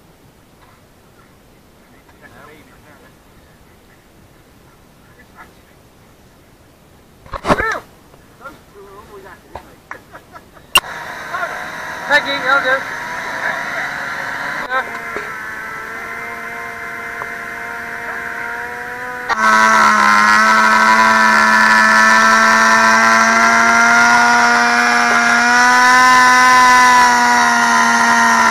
Ah.